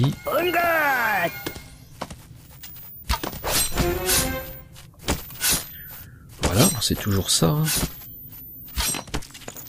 Voilà, c'est toujours ça. Hein.